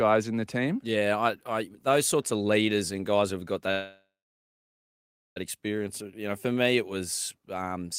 guy's in the team? Yeah, I, I, those sorts of leaders and guys who've got that experience. You know, for me, it was um,